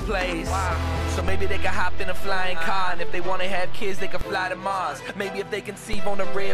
place. Wow. So maybe they can hop in a flying car, and if they wanna have kids, they can fly to Mars. Maybe if they conceive on a red